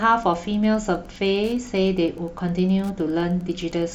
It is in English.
half of females surveyed say they would continue to learn digital